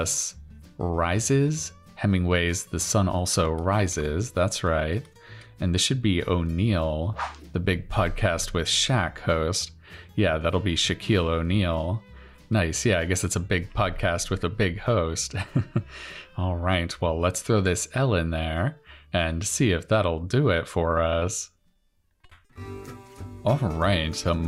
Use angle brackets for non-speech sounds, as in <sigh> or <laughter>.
us Rises, Hemingway's The Sun Also Rises. That's right. And this should be O'Neal the big podcast with Shaq host. Yeah, that'll be Shaquille O'Neal. Nice. Yeah, I guess it's a big podcast with a big host. <laughs> All right, well, let's throw this L in there and see if that'll do it for us. All right, a